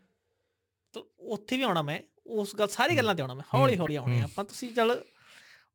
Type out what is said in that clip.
ਤਾਂ ਉੱਥੇ ਵੀ ਆਉਣਾ ਮੈਂ ਉਸ ਗੱਲ ਸਾਰੀ ਗੱਲਾਂ ਤੇ ਆਉਣਾ ਮੈਂ ਹੌਲੀ ਹੌਲੀ ਆਉਣੇ ਆਪਾਂ ਤੁਸੀਂ ਚਲ